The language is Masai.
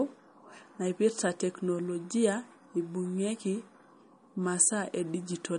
napirta teknolojia eibungie masaa e dijitol